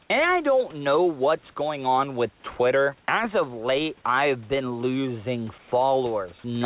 And I don't know what's going on with Twitter. As of late, I've been losing followers